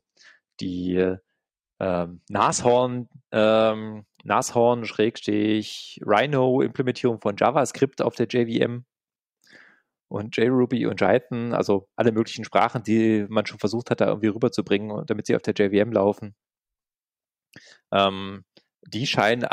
die ähm, Nashorn, ähm, Nashorn, Schrägstich, Rhino, Implementierung von JavaScript auf der JVM und JRuby und Jython, also alle möglichen Sprachen, die man schon versucht hat, da irgendwie rüberzubringen, damit sie auf der JVM laufen. Ähm, die scheinen